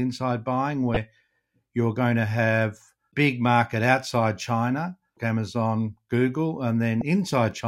inside buying, where you're going to have big market outside China Amazon, Google, and then inside